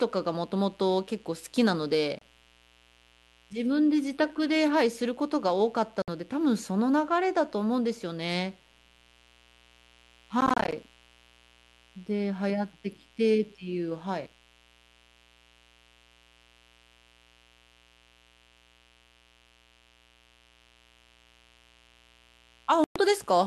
とかがもともと結構好きなので、自分で自宅で、はい、することが多かったので、多分その流れだと思うんですよね。はい。で、流行ってきてっていう、はい。あ、本当ですか